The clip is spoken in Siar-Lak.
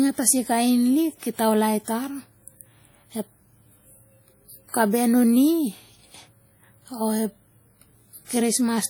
atasik ahin lik kitaulai tar ep kaben nuni or ep krismas